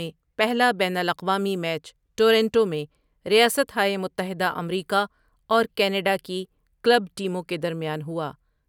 میں پہلا بین الاقوامی میچ ٹورنٹو میں ریاست ہائے متحدہ امریکہ اور کینیڈا کی کلب ٹیموں کے درمیان ہوا؛